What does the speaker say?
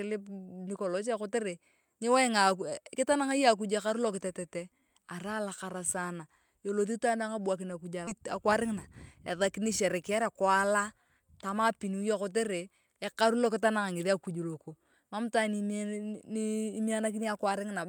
kilip jik nikolocha kotere nyiwainga kitanang yong. Akuj ekaru lokitet elothi itwaan daang abuakini akuj alakara emulepit akwaar ngina ethaki ni esherekeherea kuala tama happy new year kotere ekaru lokitaneng akuj loko mam itwaan ni imanakini akwaar ngina